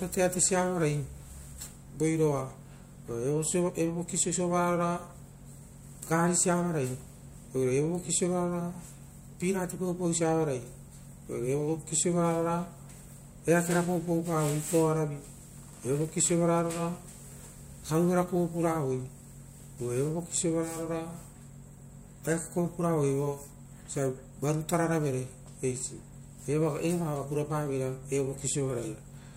tateatesia avarai oiroa oo evovokiraga sovara roar garisia avarai oo evavoiaraa sovararo ia peanut paupausia avarai oire evo voki sovararo ragaia eakeva paupau pavoi itoo aravi evo voki sovararo ragaia karuvera kovo pureivoi, oo evo voki sovararo raga ia eake kovovi puravoi oisio varu teraravere, eisi eva oa purapaveira evovoki sovara ia.